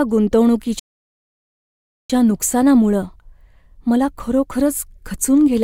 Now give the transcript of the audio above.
गुंतवणुकीच्या नुकसानामुळं मला खरोखरच खचून